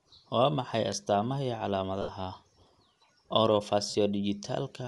Waa maxay astamaha iyo calaamadaha Orofaciodigitalka